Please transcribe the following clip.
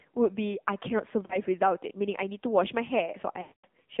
would be I cannot survive without it meaning I need to wash my hair so I